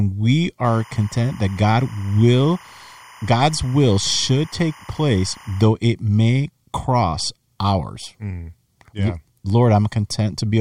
we are content that God will, God's will should take place, though it may cross ours. Mm, yeah. Lord, I'm content to be a